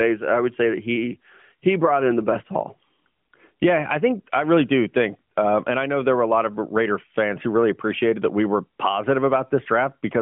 UDFA's, I would say that he he brought in the best haul. Yeah, I think I really do think, um, and I know there were a lot of Raider fans who really appreciated that we were positive about this draft because